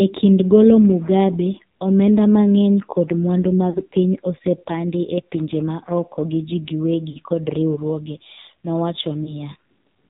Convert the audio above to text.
e kind golo Mugabe "omenda mang'eny kod mwandu mag piny osepandi e pinje ma oko gi ji wegi kod riwruoge," nowacho niya.